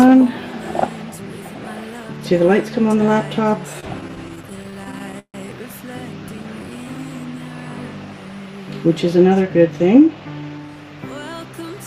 on. See the lights come on the laptop. Which is another good thing.